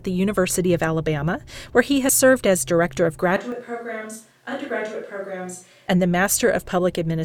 the University of Alabama, where he has served as director of graduate programs, undergraduate programs, and the Master of Public